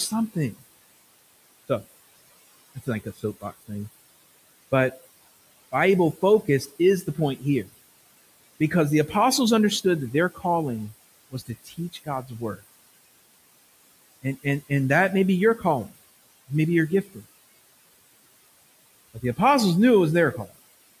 something. So that's like a soapbox thing. But Bible focused is the point here because the apostles understood that their calling was to teach God's word. And, and, and that may be your calling, maybe your gifting. But the apostles knew it was their calling.